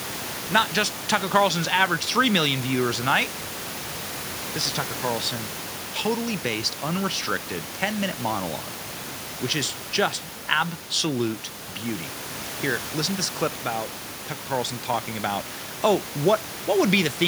Not just Tucker Carlson's average 3 million viewers a night. This is Tucker Carlson, totally based, unrestricted, 10 minute monologue which is just absolute beauty. Here, listen to this clip about Tucker Carlson talking about, oh, what what would be the theme